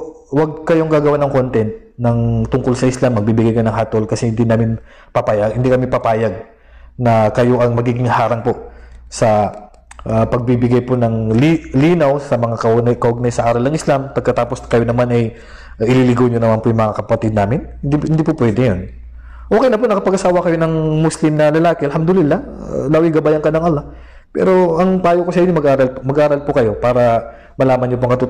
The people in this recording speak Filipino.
wag kayong gagawa ng content ng tungkol sa Islam, magbibigay ka ng hatol kasi hindi namin papayag, hindi kami papayag na kayo ang magiging harang po sa uh, pagbibigay po ng li- linaw sa mga kaugnay, kaugnay sa aral ng Islam, pagkatapos kayo naman ay uh, ah, ililigo nyo naman po yung mga kapatid namin. Hindi, hindi po pwede yun. Okay na po, nakapag-asawa kayo ng Muslim na lalaki, alhamdulillah, uh, ah, lawi gabayan ka ng Allah. Pero ang payo ko sa inyo, mag-aral, mag-aral po kayo para malaman nyo po ang